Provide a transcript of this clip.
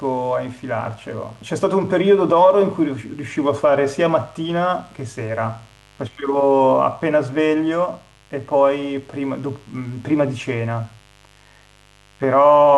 riesco a infilarcelo. C'è stato un periodo d'oro in cui rius- riuscivo a fare sia mattina che sera. Facevo appena sveglio e poi prima, do- mh, prima di cena, però